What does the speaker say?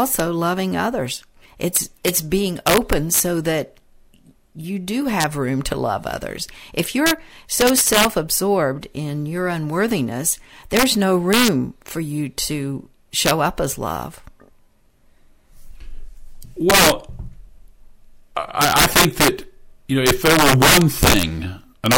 also loving others. It's it's being open so that you do have room to love others. If you're so self absorbed in your unworthiness, there's no room for you to show up as love. Well, I, I, think that, you know, if there were one thing, and I